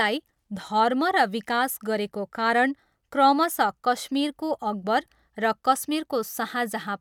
धर्म र विकास गरेको कारण क्रमशः कश्मीरको अकबर र कश्मीरको शाहजहाँ